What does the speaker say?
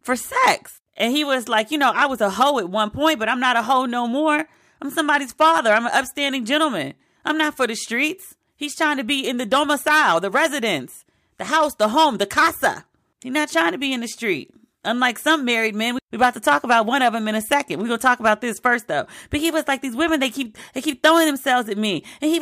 for sex. And he was like, you know, I was a hoe at one point, but I'm not a hoe no more. I'm somebody's father. I'm an upstanding gentleman. I'm not for the streets. He's trying to be in the domicile, the residence, the house, the home, the casa. He's not trying to be in the street. Unlike some married men, we're about to talk about one of them in a second. We're gonna talk about this first though. But he was like, these women, they keep they keep throwing themselves at me. And he